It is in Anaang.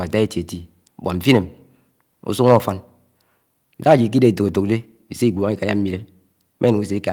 átá éti- éti áde ñfin ami, u̱sún áfo̱n Idaha ajid ikidehe eto̱k eto̱k dé isi igwo̱ho̱ ikáhá m̃mere ima iñón ísi̱ká